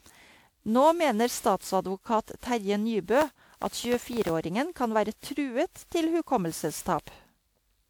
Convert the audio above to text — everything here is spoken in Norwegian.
Nå mener statsadvokat Terje Nybøe at 24-åringen kan være truet til hukommelsestap.